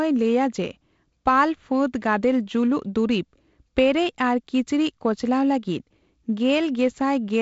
ᱞᱟᱹᱭᱟ ᱡᱮᱹ ᱯᱟᱞ ᱯᱷᱟᱹᱫᱽ ᱜᱟᱫᱮᱞ ᱡᱩᱞᱩᱜ ᱫᱩᱨᱤᱵᱽ ᱯᱮᱨᱮᱡ ᱟᱨ ᱠᱤᱪᱨᱤᱡ ᱠᱚᱪᱞᱟᱣ ᱞᱟᱹᱜᱤᱫ ᱜᱮᱞ ᱜᱮᱥᱟᱭᱼᱜᱮᱞᱢᱚᱲᱮ